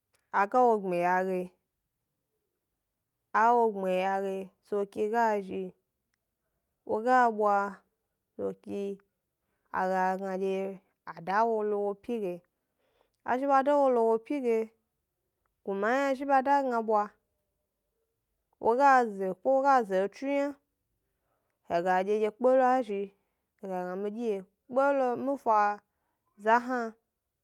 A ga wo gbmiya ge, a wo gbmiya ge soki ga zhi, wo ga bwa soki, a ga gna dye a da wo lo wo pyi ge, a zhi ba da wo lo wo pyi ge, gnuma hna zhi ba da gna bwa, wo ga ze, ko wo ga ze etsu yna, he ga dye dye kpelo a zhi, he gna dye mi dye! Kpelo mi fa za hna